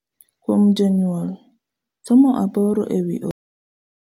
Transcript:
Kuom jonyuol, somo aboro e wi